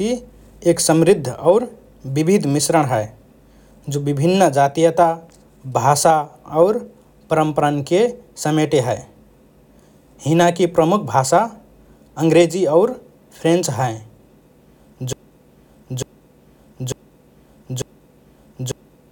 एक समृद्ध और विविध मिश्रण हए, जो विभिन्न जातीयता, भाषा और परम्परान्के समेटे हए । हिनाकि प्रमुख भाषा अंग्रेजी और फ्रेन्च हएँ